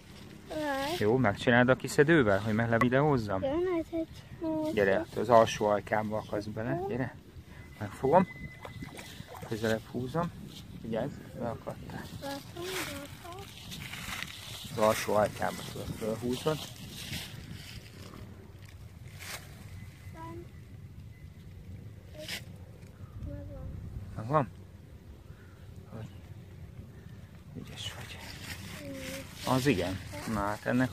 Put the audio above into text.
Right. Jó, megcsináld a kiszedővel, hogy meglevideózzam? Jó, na ez egy... Gyere, hát az alsó ajkába akarsz bele, gyere. Megfogom, közelebb húzom. Vigyázz, beakadtál. Az alsó ajkába tudod Megvan. Megvan? Ügyes vagy. Az igen. Na hát ennek